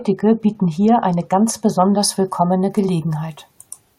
heutige bieten hier eine ganz besonders willkommene Gelegenheit.